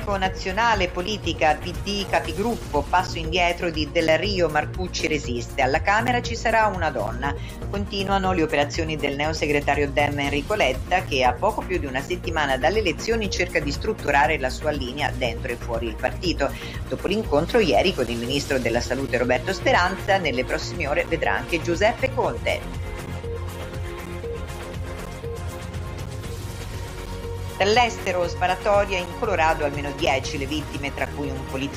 Nazionale Politica PD Capigruppo Passo indietro di Del Rio Marcucci resiste. Alla Camera ci sarà una donna. Continuano le operazioni del neosegretario Dem Enrico Letta che a poco più di una settimana dalle elezioni cerca di strutturare la sua linea dentro e fuori il partito. Dopo l'incontro ieri con il ministro della Salute Roberto Speranza, nelle prossime ore vedrà anche Giuseppe Conte. Dall'estero sparatoria in Colorado almeno 10 le vittime, tra cui un